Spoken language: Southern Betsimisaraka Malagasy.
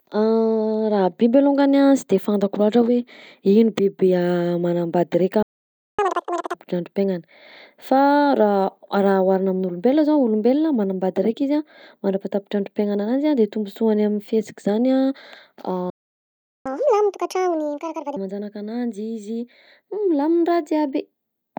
Raha biby alongany a sy de fantako loatra hoe ino biby manambady raika mandrapa- mandrapahatapitra androm-piaignany, fa raha raha oharina amin'ny olombelona zao, olombelona manambady raika izy a mandrapahatapitra androm-piaignana ananjy a de tombonsoany amy fihetsika zany a milamina tokan-tragnony, mikarakara vady aman-janaka ananjy izy, milamina raha jiaby.